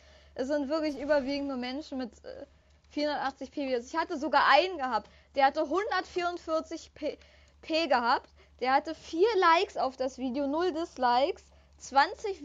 Es sind wirklich überwiegend nur Menschen mit äh, 480 PV. Ich hatte sogar einen gehabt, der hatte 144 p, p gehabt, der hatte 4 Likes auf das Video, 0 Dislikes, 20